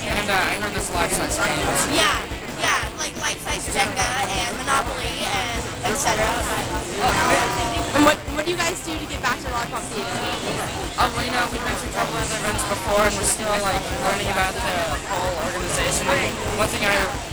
And uh, I heard this life-size game. Yeah, yeah, like life-size Jenga and Monopoly and etc. And what what do you guys do to get back to Lollipop Theater? Oh, well, you know, we've been to a couple of events before, and we're still like learning about the whole organization. And one thing I